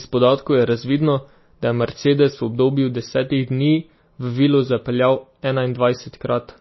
Iz podatkov je razvidno, da je mercedes v obdobju desetih dni v vilo zapeljal enaindvajsetkrat.